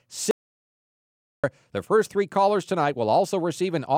The first three callers tonight will also receive an